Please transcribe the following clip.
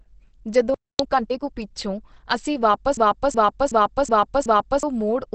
ਜਦੋਂ ਘੰਟੇ ਕੁ ਪਿਛੋਂ ਅਸੀਂ ਵਾਪਸ ਦਿਓ ਮੋੜ